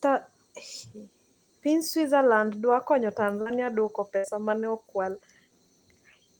Piny Switzerland dwa konyo Tanzania duoko pesa ma ne okwal